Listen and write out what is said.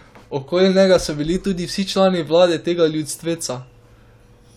Okoli njega so bili tudi vsi člani vlade tega ljudstveca.